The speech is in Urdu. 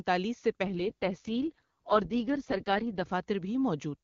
سینتالیس سے پہلے تحصیل اور دیگر سرکاری دفاتر بھی موجود